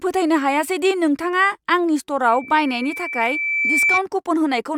फोथायनो हायासै दि नोंथाङा आंनि स्ट'राव बायनायनि थाखाय डिस्काउन्ट कुपन होनायखौ